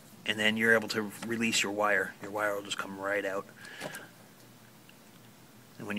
and then you're able to release your wire. Your wire will just come right out. And when